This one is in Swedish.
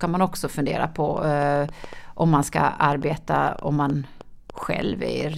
man också fundera på om man ska arbeta, om man själv är i